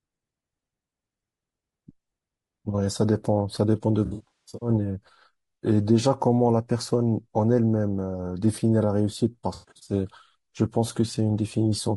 Ouais, ça dépend, ça dépend de toute personne. Et déjà, comment la personne en elle-même euh, définit la réussite, parce que c'est, je pense que c'est une définition